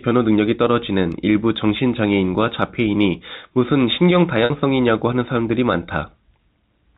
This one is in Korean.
변호 능력이 떨어지는 일부 정신장애인과 자폐인이 무슨 신경다양성이냐고 하는 사람들이 많다.